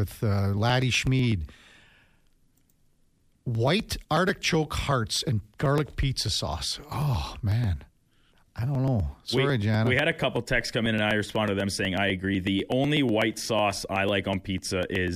with uh, Laddie Schmid. White artichoke hearts and garlic pizza sauce. Oh, man. I don't know. Sorry, we, We had a couple texts come in, and I responded to them saying, "I agree. The only white sauce I like on pizza is